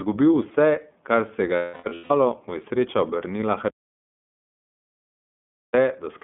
izgubil vse, kar se ga ni držalo, mu je sreča obrnila se, da